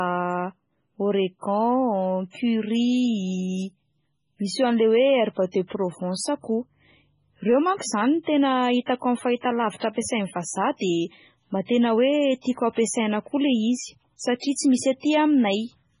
origan, curry, misy an'le hoe herbes de Provence koa, ireo manko zany no tena hitako amin'ny fahitalavitra ampiasain'ny vazaha de mba tena hoe tiako ampiasaina koa le izy satria tsy misy aty aminay.